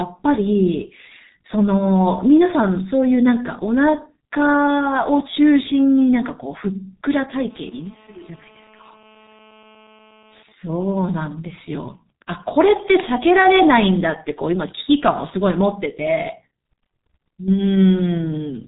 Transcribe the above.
っぱり、その、皆さんそういうなんかお腹を中心になんかこう、ふっくら体型になるじゃないですか。そうなんですよ。あ、これって避けられないんだって、こう、今危機感をすごい持ってて。うー